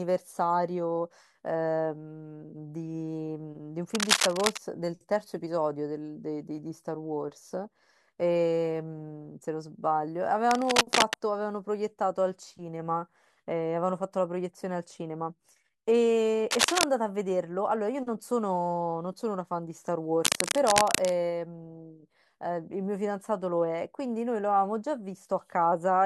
anniversario, ehm, di, di un film di Star Wars, del terzo episodio del- de- de- di Star Wars, ehm, se non sbaglio, avevano fatto, avevano proiettato al cinema, eh, avevano fatto la proiezione al cinema. E, e sono andata a vederlo. Allora, io non sono, non sono una fan di Star Wars, però ehm, eh, il mio fidanzato lo è, quindi noi lo avevamo già visto a casa,